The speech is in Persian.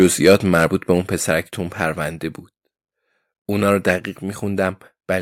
جزئیات مربوط به اون پسرک تو پرونده بود. اونا رو دقیق میخوندم بلکه